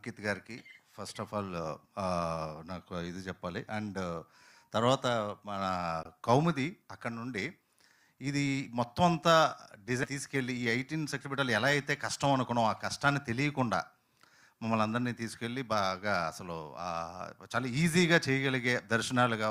అంకిత్ గారికి first of all నాకు ఇది చెప్పాలి అండ్ తర్వాత మన కౌముది అక్కడ నుండి ఇది మొత్తం అంతా డిజైన్ తీసుకెళ్ళి ఈ ఐటీన్ సెక్రటరీ ఎలా అయితే కష్టం అనుకున్నాం ఆ కష్టాన్ని తెలియకుండా మమ్మల్ని అందరినీ తీసుకెళ్ళి బాగా అసలు చాలా ఈజీగా చేయగలిగే దర్శనాలు